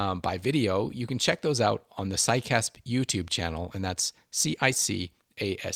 um, by video, you can check those out on the SciCasp YouTube channel, and that's C I C A S